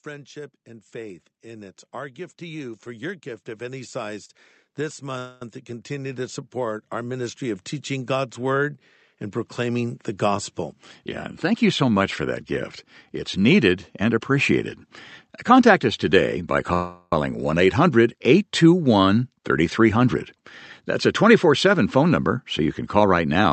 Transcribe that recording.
Friendship, and Faith. And it's our gift to you for your gift of any size this month to continue to support our ministry of teaching God's Word and proclaiming the gospel. Yeah, and thank you so much for that gift. It's needed and appreciated. Contact us today by calling 1 800 821 3300. That's a 24 7 phone number, so you can call right now